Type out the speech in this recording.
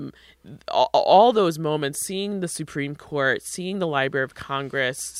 all, all, those moments, seeing the Supreme Court, seeing the Library of Congress,